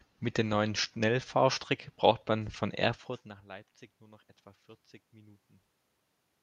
Mit der neuen Schnellfahrstrecke braucht man von Erfurt nach Leipzig nur noch etwa vierzig Minuten